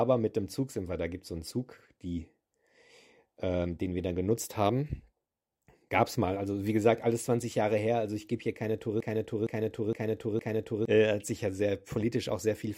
aber mit dem Zug sind wir. Da gibt es so einen Zug, die, ähm, den wir dann genutzt haben. Gab es mal, also wie gesagt, alles 20 Jahre her. Also ich gebe hier keine touristischen Äh, hat sich ja sehr politisch auch sehr viel